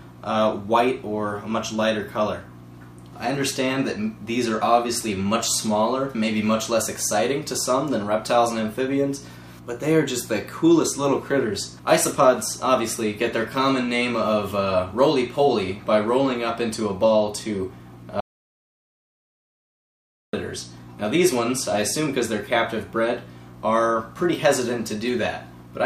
uh, white or a much lighter color. I understand that these are obviously much smaller, maybe much less exciting to some than reptiles and amphibians, but they are just the coolest little critters. Isopods obviously get their common name of uh, roly-poly by rolling up into a ball to uh, predators. Now these ones, I assume because they're captive bred, are pretty hesitant to do that, but I